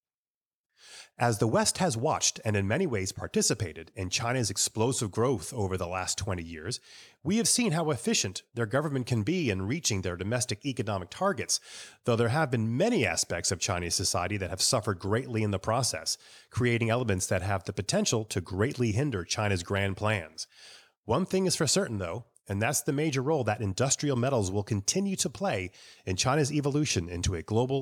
As the West has watched and in many ways participated in China's explosive growth over the last 20 years, we have seen how efficient their government can be in reaching their domestic economic targets, though there have been many aspects of Chinese society that have suffered greatly in the process, creating elements that have the potential to greatly hinder China's grand plans. One thing is for certain, though, and that's the major role that industrial metals will continue to play in China's evolution into a global